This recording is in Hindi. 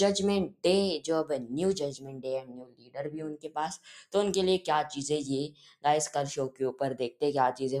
जज जजमेंट डे जो अब new judgment day and new leader भी उनके पास तो उनके लिए क्या चीज़ें ये गाइस कल शो के ऊपर देखते क्या चीज़ें